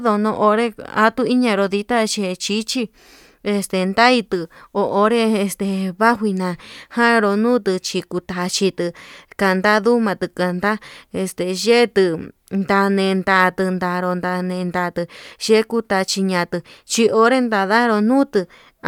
ndono'o onre atuño inanru ditá xhe chichi este ndaituu ho onré este njuajina, janru nutu chiku tachituu kanda nduma tuu kata este yutuu ndame tanun nda'a nró nanin ndatuu xhekute chiñanru natuu chionre nanaduu ndutun